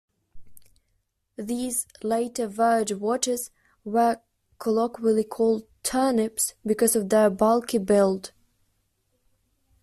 These later verge watches were colloquially called 'turnips' because of their bulky build.